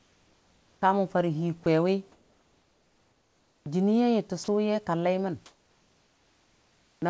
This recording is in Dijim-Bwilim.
ka mən farə hi kwaiwi jiniyaiya tɨsu ye kalaimən na